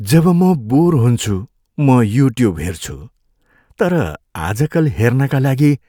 जब म बोर हुन्छु, म युट्युब हेर्छु। तर आजकल हेर्नका लागि